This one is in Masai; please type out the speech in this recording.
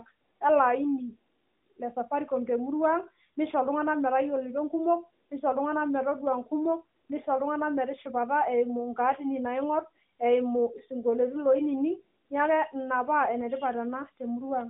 ele aini le safaricom te muru ang' neisho iltung'anak metayioloito inkumok neisho iltung'anak metaadua inkumok nishoo iltung'anak metishipata eimu inkaatini naaing'orr eimu isingolioitin loinining' nekuu inaa paa ene tipat ena the murwa ang'